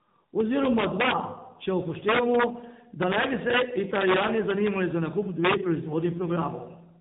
Oziroma dva, če upoštevamo, da naj bi se Italijani zanimali za nakup dveh proizvodnih programov.